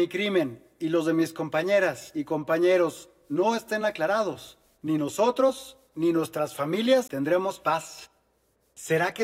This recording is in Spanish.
mi crimen y los de mis compañeras y compañeros no estén aclarados, ni nosotros ni nuestras familias tendremos paz. ¿Será que